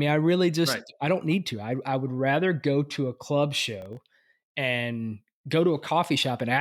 mean, I really just right. I don't need to. I I would rather go to a club show and go to a coffee shop in